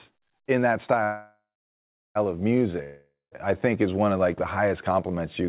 in that style of music, I think is one of like the highest compliments you